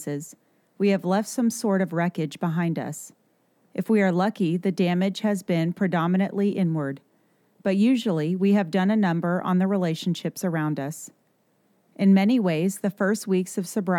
senses, we have left some sort of wreckage behind us. If we are lucky, the damage has been predominantly inward, but usually we have done a number on the relationships around us. In many ways, the first weeks of